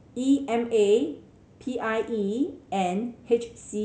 E M A P I E and H C